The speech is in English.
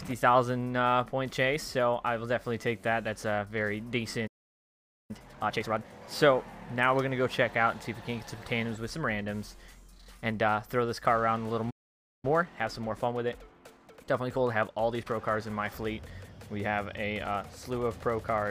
50,000 uh, point chase, so I will definitely take that. That's a very decent uh, chase run. So now we're going to go check out and see if we can get some tandems with some randoms and uh, throw this car around a little more, have some more fun with it. Definitely cool to have all these pro cars in my fleet. We have a uh, slew of pro cars